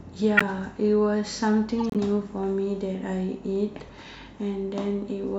ya it was something new for me that I eat and then it